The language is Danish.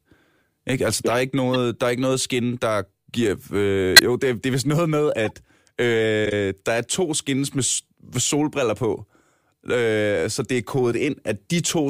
Ikke? Altså, der er ikke noget, der er ikke noget skin, der giver... Øh, jo, det, er, det er vist noget med, at øh, der er to skins med solbriller på. Øh, så det er kodet ind, at de to